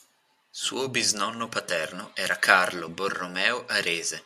Suo bisnonno paterno era Carlo Borromeo Arese,